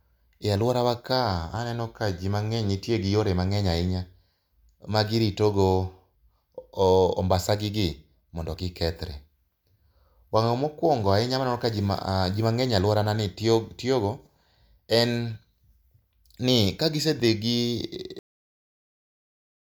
e alworawa ka, aneno ka ji mang'eny nitie gi yore mang'eny ahinya ma giritogo ombasagigi mondo kik kethre. Mokwongo ahinya maneno ka ji mang'eny e alworanani tiyogo en ni ,kagisedhi gikeyo